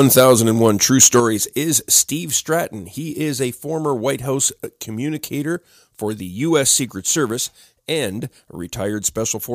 1001 True Stories is Steve Stratton. He is a former White House communicator for the U.S. Secret Service and a retired Special